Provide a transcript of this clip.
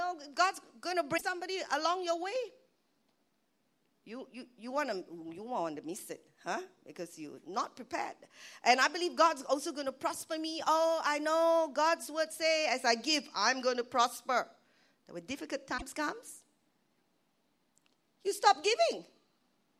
No, God's going to bring somebody along your way. You, you, you, want to, you want to miss it huh? Because you're not prepared. And I believe God's also going to prosper me. Oh, I know God's word say, as I give, I'm going to prosper. But when difficult times comes, you stop giving.